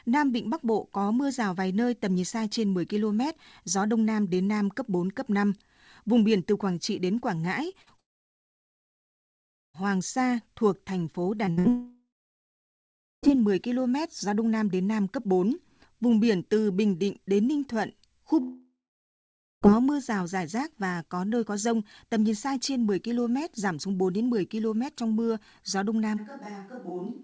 Nam Vịnh Bắc Bộ có mưa rào vài nơi tầm nhìn xa trên 10 km, gió Đông Nam đến Nam cấp 4, cấp 5. Vùng biển từ Quảng Trị đến Quảng Ngãi, Hoàng Sa thuộc thành phố Đà Nẵng trên 10 km, gió Đông Nam đến Nam cấp 4. Vùng biển từ Bình Định đến Ninh Thuận, Khu có mưa rào rải rác và có nơi có rông, tầm nhìn xa trên 10 km, giảm xuống 4 đến 10 km trong mưa, gió Đông Nam cấp 3, cấp 4.